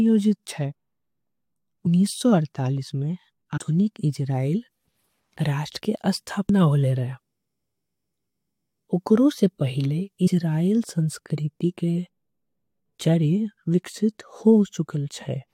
होय छे आधुनिक इजराइल के स्थापना होय रहले। ओकरा से पहले इजराइल के जड़े विकसित हो सके छे।